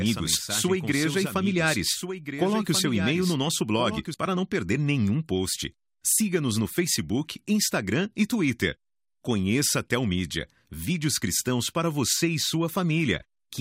essa mensagem com seus amigos, sua igreja e familiares. Coloque o seu e-mail no nosso blog para não perder nenhum post. Siga-nos no Facebook, Instagram e Twitter. Conheça a Telmídia, vídeos cristãos para você e sua família.